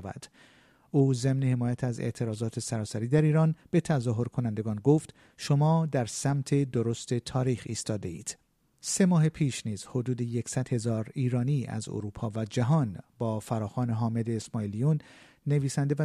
شود او ضمن حمایت از اعتراضات سراسری در ایران به تظاهر کنندگان گفت شما در سمت درست تاریخ ایستاده اید سه ماه پیش نیز حدود 100 هزار ایرانی از اروپا و جهان با فراخان حامد اسماعیلیون نویسنده و